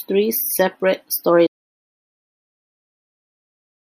three separate storylines